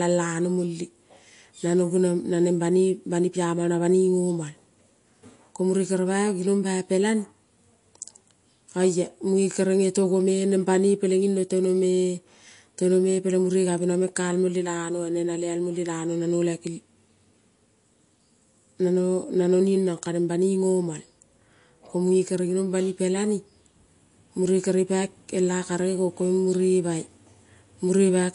al ano mole nano geniang na neng banoi, bani piama na banoi ngo mai. Ko mure kere bai ginong bai pelane oia mue kere nge togome neng banoi peleng ino tonome, tonome peleng mure gabina meng ka al mole lanoa nena te al mole lano laiki, nano nenrong kaneng banoi ngomal ko munge kere ginong banipelane mure kere ipa kela karege kong koiung mure bai, mure bai